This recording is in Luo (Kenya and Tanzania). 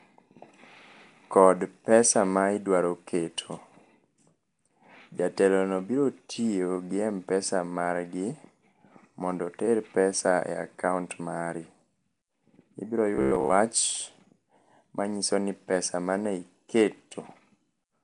kod pesa ma idwaro keto. Jatelono biro tiyo gi Mpesa margi, mondo oter pesa e akaont margi. Ibiroyudo wach manyiso ni pesa mane iketo